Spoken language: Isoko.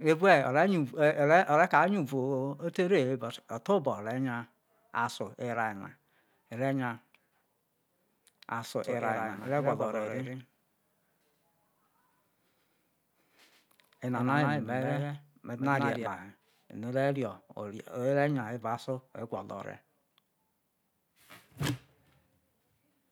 evue o̠re̠ kare nya uvo otere he othobo ore̠ nya aso erao na ore̠ nya aso erao yena ere gwo̠lo̠ ore ri enana eno̠ me dina riee̠ kpahe no ehe rio̠ ere̠ nya eva o aso gwo̠lo̠ ore